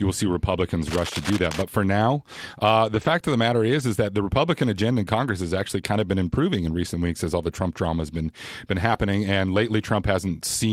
you will see Republicans rush to do that. But for now, uh, the fact that the matter is, is that the Republican agenda in Congress has actually kind of been improving in recent weeks as all the Trump drama has been been happening. And lately, Trump hasn't seen